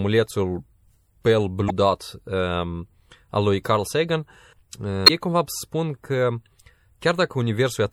filmulețul Pale Blue Dot um, al lui Carl Sagan, uh, uh, ei cumva spun că chiar dacă universul e